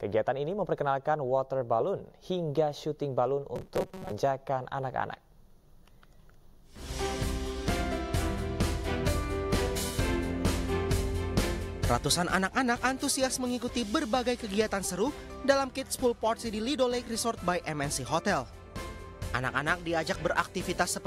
Kegiatan ini memperkenalkan water balloon hingga shooting balloon untuk memanjakan anak-anak. Ratusan anak-anak antusias mengikuti berbagai kegiatan seru dalam Kids Pool Party di Lido Lake Resort by MNC Hotel. Anak-anak diajak beraktivitas